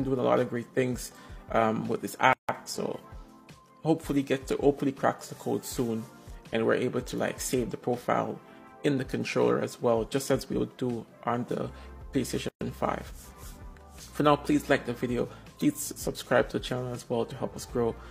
doing a lot of great things um, with this app. So hopefully gets to hopefully cracks the code soon. And we're able to like save the profile in the controller as well, just as we would do on the PlayStation 5. For now, please like the video. Please subscribe to the channel as well to help us grow.